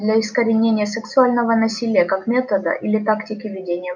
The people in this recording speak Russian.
для искоренения сексуального насилия как метода или тактики ведения